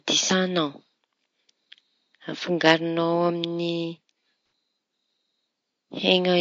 disañao afangaroñao amy heña